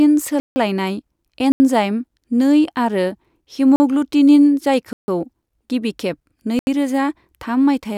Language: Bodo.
सोलायनाय एन्जाइम नै आरो हेमग्लुटिनिन, जायखौ गिबिखेब नैरोजा थाम माइथायाव